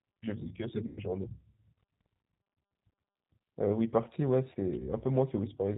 Je faisais que ça de journées. Euh, Wii Party, ouais, c'est un peu moins que Wii